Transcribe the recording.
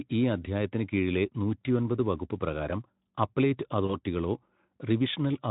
ഈ അദ്ധ്യായത്തിന് കീഴിലെ നൂറ്റിയൊമ്പത് വകുപ്പ് പ്രകാരം അപ്പലേറ്റ് അതോറിറ്റികളോ റിവിഷണൽ